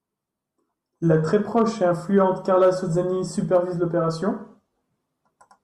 La très proche et influente Carla Sozzani supervise l'opération.